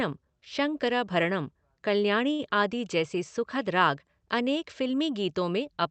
शंकरभरणं, कल्याणी आदि जैसे सुखद राग अनेक फिल्मी गीतों में